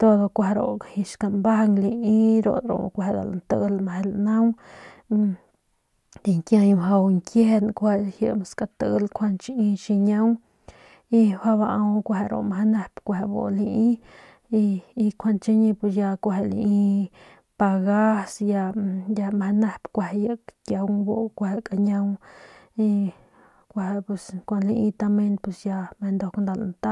Todo ru skambajang lai ru guejel lantiil lanaung diñkiay mjau nkiejen gua ji ma skatil kjuande xii xiñiang y mjau bau kueje meje nep bu lai y kjuande chiñi ya kueje lai pagas ya meje nep kueje ya kakiung bu kañiang y kueje pus kun lai tamen pus ya meje nduk nda lantaung